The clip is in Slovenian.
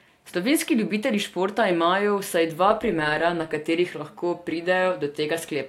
Slovenski ljubitelji športa imajo vsaj dva primera, na katerih lahko pridejo do tega sklepa.